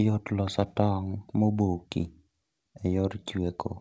Yot loso tong' moboki e yor chweko